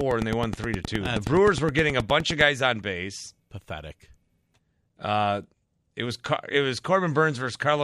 and they won three to two. That's the Brewers were getting a bunch of guys on base. Pathetic. Uh, it was Car- it was Corbin Burnes versus Carlos